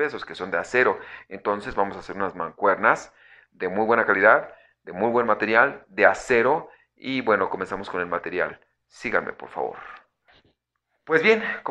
pesos, que son de acero. Entonces vamos a hacer unas mancuernas de muy buena calidad, de muy buen material, de acero. Y bueno, comenzamos con el material. Síganme, por favor. Pues bien,